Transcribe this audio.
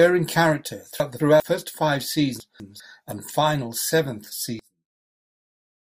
character throughout the first five seasons and final seventh season.